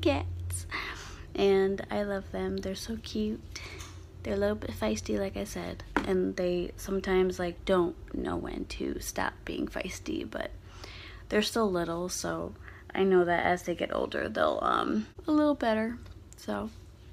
cats, and I love them. They're so cute. They're a little bit feisty, like I said, and they sometimes like don't know when to stop being feisty, but they're still little, so I know that as they get older, they'll um a little better. So